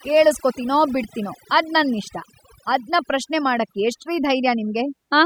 ಕೇಳುಸ್ಕೊತೀನೋ ಬಿಡ್ತೀನೋ ಅದ್‌ ನನ್ನಿಷ್ಟ, ಅದ್ನ ಪ್ರಶ್ನೆ ಮಾಡಕ್ಕೆ ಎಷ್ಟ್‌ರೀ ಧೈರ್ಯ ನಿಮ್ಗೆ, ಆಂ?